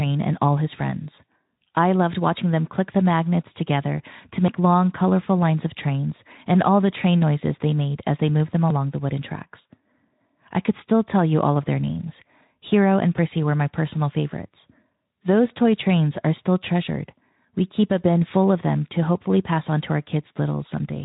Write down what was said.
Train and all his friends. I loved watching them click the magnets together to make long, colorful lines of trains and all the train noises they made as they moved them along the wooden tracks. I could still tell you all of their names. Hiro and Percy were my personal favorites. Those toy trains are still treasured. We keep a bin full of them to hopefully pass on to our kids' littles someday.